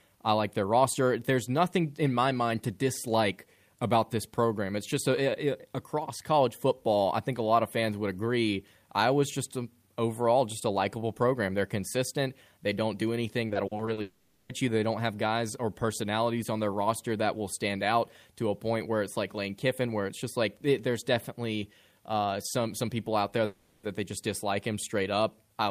I like their roster. There's nothing in my mind to dislike about this program. It's just a, a, across college football. I think a lot of fans would agree. Iowa's just a overall just a likable program. They're consistent. They don't do anything that will really you. They don't have guys or personalities on their roster that will stand out to a point where it's like Lane Kiffin, where it's just like it, there's definitely uh, some some people out there that they just dislike him straight up. I